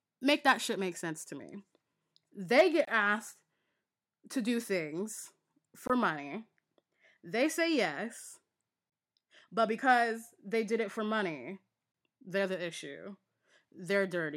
Make that shit make sense to me. They get asked to do things for money. They say yes, but because they did it for money, they're the issue. They're dirty.